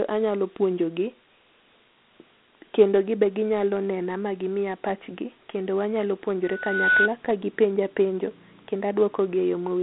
anyalo puonjogi, kendo gibe ginyalo nena ma gi miya pachgi kendo wanyalo puonjore kanyakla ka gi penja penjo kendo aduokogi e yoo